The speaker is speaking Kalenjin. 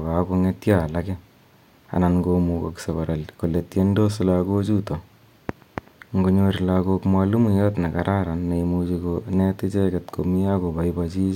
kakongetyo alake, anan komukokse kora kole tyendos lagochuto. Ngonyor lagok mwalimoiyot ne kararan neimuchi konet icheket komie ak koboiboichi